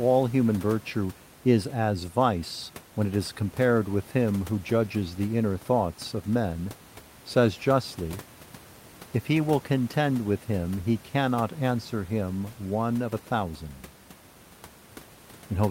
all human virtue is as vice when it is compared with him who judges the inner thoughts of men, says justly, If he will contend with him, he cannot answer him one of a thousand. In Holy